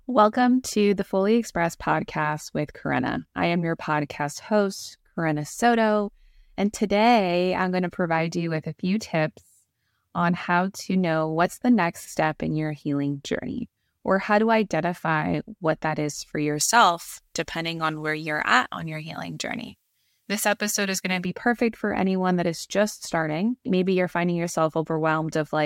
Welcome to the Fully Express podcast with Corinna. I am your podcast host, Corinna Soto. And today I'm going to provide you with a few tips on how to know what's the next step in your healing journey or how to identify what that is for yourself, depending on where you're at on your healing journey. This episode is going to be perfect for anyone that is just starting. Maybe you're finding yourself overwhelmed of like,